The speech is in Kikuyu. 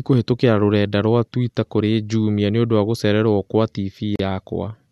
kũhĩtũkĩra rũrenda rũa tũita kũrĩ jumia nĩ ũndũ wa gũcererwo kwa tivii yakwa